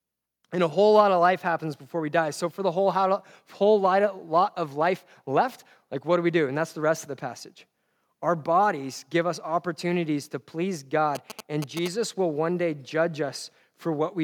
And a whole lot of life happens before we die. So, for the whole, whole lot of life left, like what do we do? And that's the rest of the passage. Our bodies give us opportunities to please God, and Jesus will one day judge us for what we